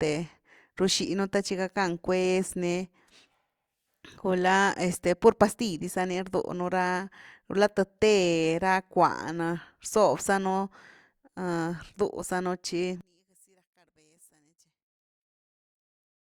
ru xinu the tchi gackan cues ni, gulá este pur pasitll din za ni rdu nú, ra, gula th té, ra cuan rzob zanú rdú za nú tchi, ni gazi rackan rbez za ni tchi.